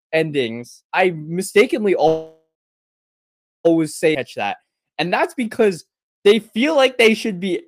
endings, I mistakenly always say catch that. And that's because they feel like they should be